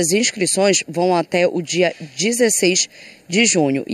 inscrições vão até o dia 16 de junho. E